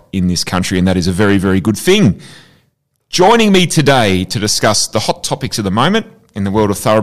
in this country, and that is a very, very good thing. Joining me today to discuss the hot topics of the moment in the world of thoroughbred